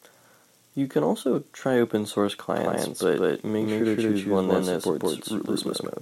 You can also try open source clients, but make sure to choose one that supports rootless mode.